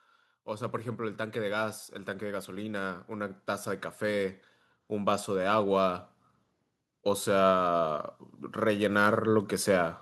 O sea, por ejemplo, el tanque de gas, el tanque de gasolina, una taza de café, un vaso de agua, o sea, rellenar lo que sea,